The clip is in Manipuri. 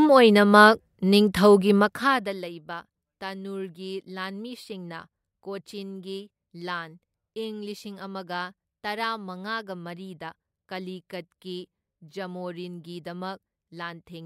ꯑꯣꯏꯅꯃꯛ, ꯅꯤꯡꯊꯧꯒꯤ ꯃꯈꯥꯗ ꯂꯩꯕ ꯇꯥꯅꯨꯔꯒꯤ ꯂꯥꯟꯃꯤꯁꯤꯡꯅ ꯀꯣꯆꯤꯟꯒꯤ ꯂꯥꯟ ꯢꯪ ꯂꯤꯁꯤꯡ ꯑꯃꯒ ꯇꯔꯥꯃꯉꯥꯒ ꯃꯔꯤꯗ ꯀꯂꯤꯀꯠꯀꯤ ꯖꯥꯃꯣꯔꯤꯟꯒꯤꯗꯃꯛ